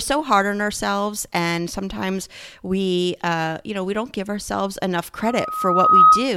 so hard on ourselves and sometimes we uh, you know we don't give ourselves enough credit for what we do